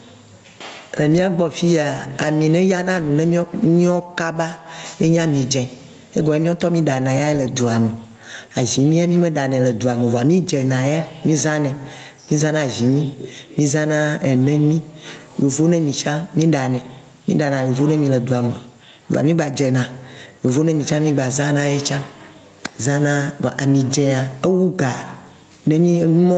Le mìagbɔ fiya, ami ne yana nu ne mì kaba ye nyi amidzĩ egɔme nye be mìɔŋtɔ mì ɖana ya le dua me, azimi ya mì me ɖa nɛ le dua me o voa, mìdzena ya, mìzã nɛ. Mì zãna zimi, mì zãna nemi, yovo nemi tsã mì ɖanɛ. Mì ɖana yovonemì le dua me, vɔa mì gba dzena yovo nemi tsã, mì gba zãna ye tsã. Zãna, vɔa amidzĩa ewu gã, le numɔwo